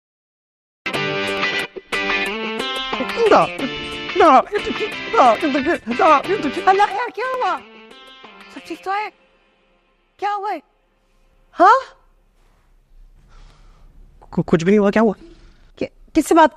अल्लाह यार क्या हुआ सब ठीक तो है क्या हुआ है हाँ कुछ भी नहीं हुआ क्या हुआ किससे बात